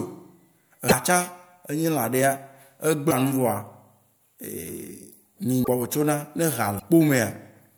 yeo. tsã enyi lã ɖea, egble nu vɔa, nyĩnyĩ gbɔ be tso na. Ne ehã le kpo mea,